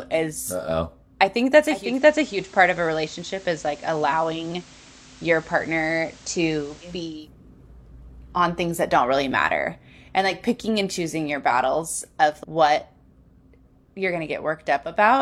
is Uh-oh. I think that's a huge part of a relationship is like allowing your partner to be on things that don't really matter and like picking and choosing your battles of what you're going to get worked up about.